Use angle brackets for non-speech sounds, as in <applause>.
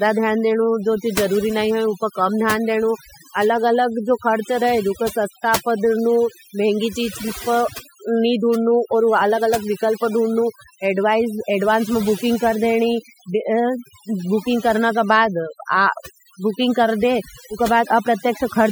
ध्यान देनो। जो चीज़ जरूरी नहीं होई, उ पा कम ध्यान देनो। अलग-अलग जो खर्चे रहें, उ को सस्ता पदरन, महंगी चीज़ नहीं ढूनन। और उ पा अलग-अलग विकल्प ढूनन। एडवांस में बूकिंग कर देंनी। बूकिंग करना के बाद, <hesitation> बूकिंग कर दें। उ को बाद अप्रत्यक्ष खर्च